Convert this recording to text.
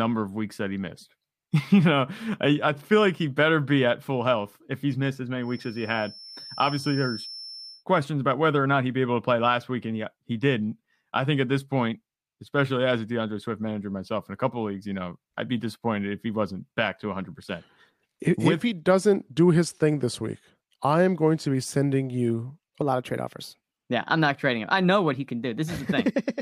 number of weeks that he missed. you know, I, I feel like he better be at full health if he's missed as many weeks as he had. Obviously, there's questions about whether or not he'd be able to play last week, and he, he didn't. I think at this point, especially as a D'Andre Swift manager myself in a couple leagues, you know, I'd be disappointed if he wasn't back to 100%. If, With, if he doesn't do his thing this week, I am going to be sending you a lot of trade offers. Yeah, I'm not trading him. I know what he can do. This is the thing.